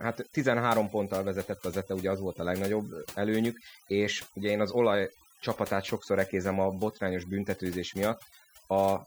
hát 13 ponttal vezetett az ETE, ugye az volt a legnagyobb előnyük, és ugye én az olaj csapatát sokszor ekézem a botrányos büntetőzés miatt, a